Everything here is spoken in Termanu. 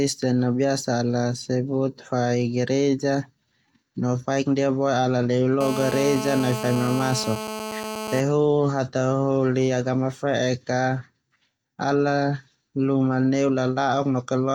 kristen a bisa ala sebut fai gereja no faik ndia boe ala leu lo gereja nai fai mammasok, tehu hataholi agama fe'ek ala luma neu lala, ok no